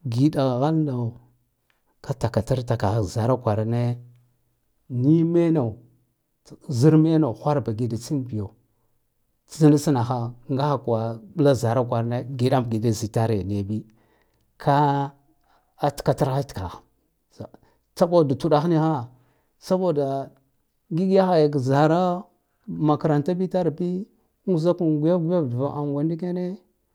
giɗa ghalno ka takatratakakha zara kwarane ni meno ta zar meno ghwarba giɗa tsibiyo tsnatsnakha ngakha kwa yi zara kwarane giɗam giɗa zitare niyabi ka a thatarhe tkha saboda uɗakh nikha saboda ngik yakhayak zara makaranta bitarbi uk zikan gwiyar gwiyar da angwa ndikene